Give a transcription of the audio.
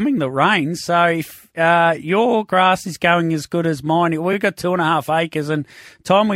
the rain. So if uh, your grass is going as good as mine, we've got two and a half acres, and time we